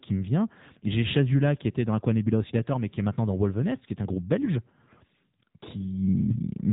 qui me vient. J'ai Chazula qui était dans Aqua Nebula Oscillator mais qui est maintenant dans Wolvenest qui est un groupe belge qui...